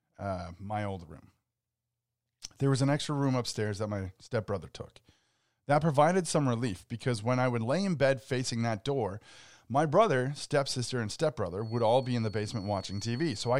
uh, my old room. There was an extra room upstairs that my stepbrother took. That provided some relief because when I would lay in bed facing that door, my brother, stepsister, and stepbrother would all be in the basement watching TV, so I